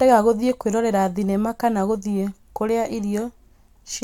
gũthiĩ kwĩrorera thenema kana gũthiĩ kuria irio cia